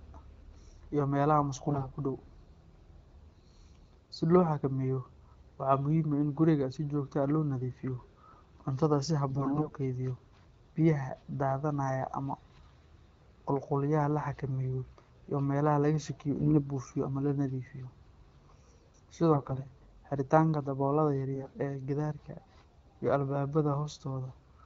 iyo meelaha musqulaha ku dhow. Si loo xakameeyo, waxaa muhiim ah in guriga si joogto ah loo nadiifiyo, cuntada si habboon loo kaydiyo, biyaha daadanaya ama qulqulaya la xakameeyo, iyo meelaha laga shakiyo in la buufiyo ama la nadiifiyo. Sidoo kale, xiritaanka daloolada yaryar ee gidaarka iyo albaabada hoostooda